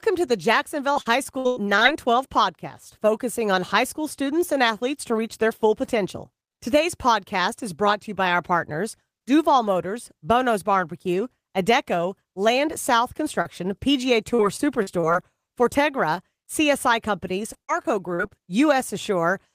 to the Jacksonville High School 912 podcast, focusing on high school students and athletes to reach their full potential. Today's podcast is brought to you by our partners Duval Motors, Bono's Barbecue, Adecco, Land South Construction, PGA Tour Superstore, Fortegra, CSI Companies, Arco Group, US Assure,